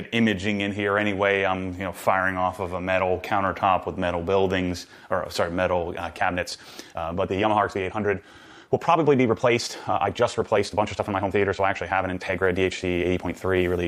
imaging in here anyway. I'm you know firing off of a metal countertop with metal buildings, or sorry, metal uh, cabinets. Uh, but the Yamaha XV800 will probably be replaced. Uh, I just replaced a bunch of stuff in my home theater, so I actually have an Integra DHC 80.3, really